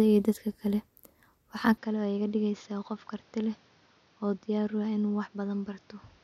iyo dadka kale waxaa kalo igadigaysa qof karti leh oo diyar u ah inu wax badan barto.